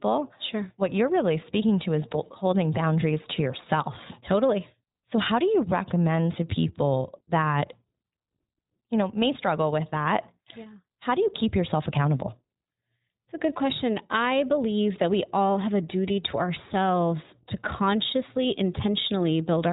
people. Sure. What you're really speaking to is bo- holding boundaries to yourself. Totally. So, how do you recommend to people that, you know, may struggle with that? Yeah. How do you keep yourself accountable? It's a good question. I believe that we all have a duty to ourselves to consciously, intentionally build our